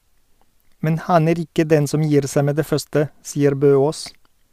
Men han er ikke den som gir seg med det første, sier Bøås.